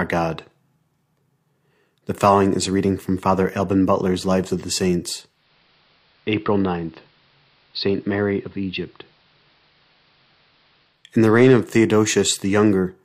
God. The following is a reading from Father Alban Butler's Lives of the Saints. April 9th, St. Mary of Egypt. In the reign of Theodosius the Younger,